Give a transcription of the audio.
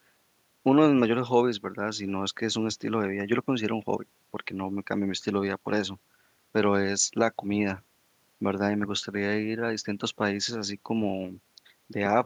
Uno de los mayores hobbies, ¿verdad? Si no es que es un estilo de vida, yo lo considero un hobby, porque no me cambio mi estilo de vida por eso, pero es la comida, ¿verdad? Y me gustaría ir a distintos países, así como de